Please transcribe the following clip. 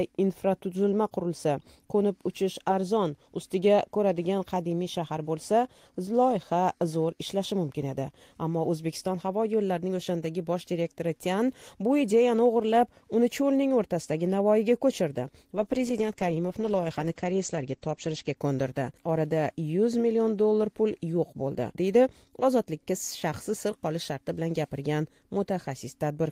infratuzilma qurilsa qo'nib uchish arzon ustiga ko'radigan qadimiy shahar bo'lsa loyiha zo'r ishlashi mumkin edi ammo o'zbekiston havo yo'llarining o'shandagi bosh direktori tian bu ideyani o'g'irlab uni cho'lning o'rtasidagi navoiyga ko'chirdi va prezident karimovni loyihani koreyslarga topshirishga ko'ndirdi orada yuz million dollar pul yo'q bo'ldi deydi ozodlikka shaxsi sir qolish sharti bilan gapirgan mutaxassis siyosiy tadbirkor